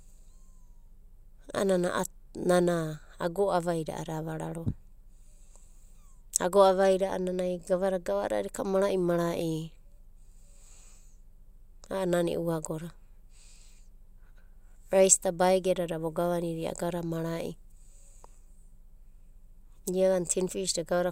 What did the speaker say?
A'anana a'a nana ago avaida a'ada avarorodava. Ago avaida a'anana gavada gavadada eka'ana mara'i, mara'i a'ana nana e'u agoda. Rais da baege dada vogavanda gavadada mara'i. Ia agana tinfis da gavadada